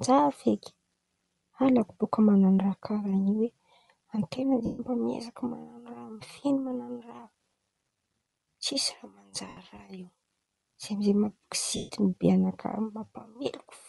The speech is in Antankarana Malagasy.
manjary feky, halako baka man̈ano raha karàhan̈io e, an-ten̈a mba miezaka man̈ano raha, mifen̈y man̈ano raha tsisy raha manjary raha io, zen̈y amizay mampikizitin̈y be anakà mampameloko